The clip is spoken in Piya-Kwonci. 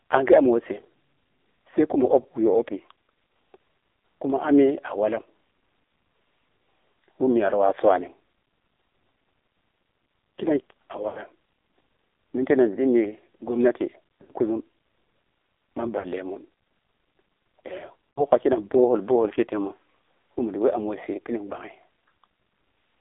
anghe amm wɛsɛ sai mu koh mu upp wuyha uppi kama ammi a walla wɛmiya ta wawɛ shuwni khiɗam a wallam mitino ni ɗhimi gommati dhukkuȝum ma bhalle mun eh khiȝii ka anmun shɔhom wɛ mun ɗa wɛ amm wɛ she khiɗam wɛ se.